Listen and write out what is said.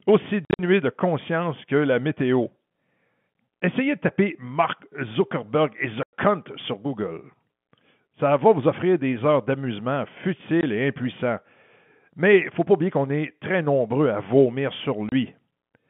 Aussi dénuée de conscience que la météo. Essayez de taper Mark Zuckerberg et The Cunt sur Google. Ça va vous offrir des heures d'amusement futiles et impuissants. Mais il faut pas oublier qu'on est très nombreux à vomir sur lui.